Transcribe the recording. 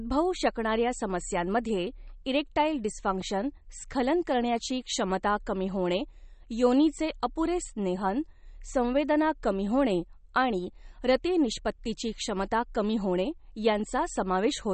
उद्भवू शकणार्या समस्यांमध्ये इरेक्टाइल डिसफंक्शन, स्खलन करण्याची क्षमता कमी होणे, योनीचे अपुरे स्नेहन, संवेदना कमी होणे आणि रति निष्पत्तिची क्षमता कमी होणे यांचा समावेश